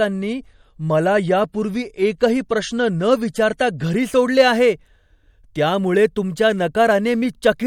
मला या पूर्वी एकही प्रश्न न विचारता घरी सोडले आहे, त्यामुळे तुमच्या नकाराने मी चकितच